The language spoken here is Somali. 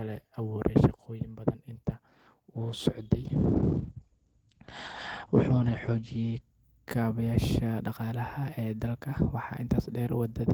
kale abuuray shaqooyin badan intii uu socday, wuxuuna xoojiyey kaabayaasha dhaqaalaha ee dalka. Waxaa intaas dheer, waddadani